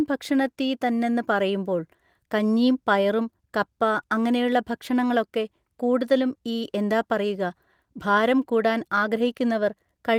ഭക്ഷണത്തീ തന്നെന്ന് പറയുമ്പോൾ കഞ്ഞീം പയറും കപ്പ അങ്ങനെയുള്ള ഭക്ഷണങ്ങളൊക്കെ കൂടുതലും ഈ എന്താ പറയുക ഭാരം കൂടാൻ ആഗ്രഹിക്കുന്നവർ